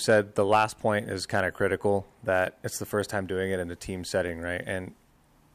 said, the last point is kind of critical that it's the first time doing it in a team setting, right? And,